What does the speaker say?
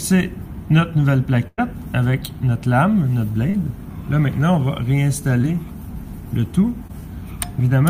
fixé notre nouvelle plaquette avec notre lame, notre blade. Là, maintenant, on va réinstaller le tout. Évidemment,